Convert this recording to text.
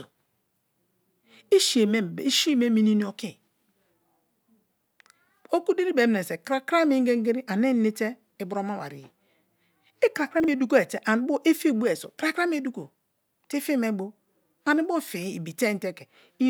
i siye mie-bene-e i si me mini oki oku diri be-em mineso krakrame ingegeri ane enete ibroma wave i krakra me dugesi te ani bo i fi bo so krakra me dugo te i fi me bo ani bo fii ibiteim te ke i